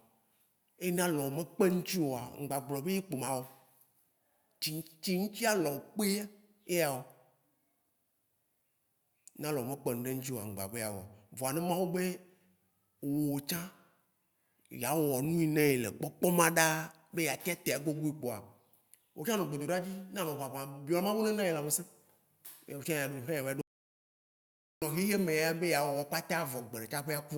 eyi ne alɔwo mekpe eŋti oa, mgba gblɔ be ye kpo mawɔ o, tsi ŋtsi alɔwo kpea, eye ya wɔ. Na lɔwò mekpe ŋɖe ŋtio oa, mgba gblɔ be yea wɔe o, vɔa ne Mawu be wò tsã ya wɔ nu yi ne ele kpɔkpɔm ma ɖaaa, be ya tea te agogui kpoa, wò tsã nɔ gbedodoɖa dzi, nanɔ ʋaʋam, biɔ Mawu nena ye lamesẽ wò hã ava yi ɖo xixeame abe yawɔ kpata vɔ gbeɖe tsaƒe aku